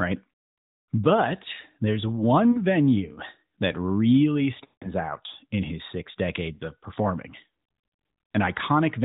right? But there's one venue that really stands out in his six decades of performing. An iconic